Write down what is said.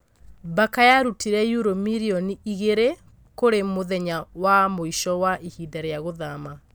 mbaka yarutire yuro mirioni igĩrĩ kũrĩ muthenya wa mũico wa ihinda rĩa gũthama.